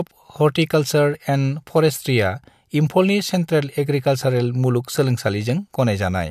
Horticulture and forestry इमफलनि central agricultural मुलुग सोलोंसालिजों गनायजानाय।